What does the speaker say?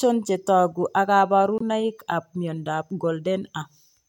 Achon chetogu ak kaborunoik ab miondab Goldenhar?